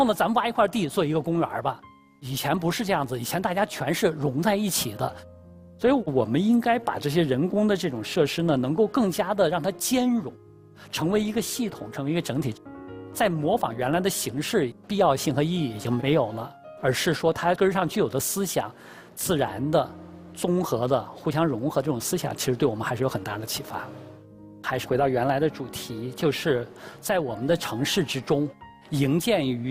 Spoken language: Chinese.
后呢，咱们挖一块地做一个公园吧。以前不是这样子，以前大家全是融在一起的。所以，我们应该把这些人工的这种设施呢，能够更加的让它兼容，成为一个系统，成为一个整体。在模仿原来的形式必要性和意义已经没有了，而是说它根上具有的思想、自然的、综合的、互相融合这种思想，其实对我们还是有很大的启发。还是回到原来的主题，就是在我们的城市之中，营建于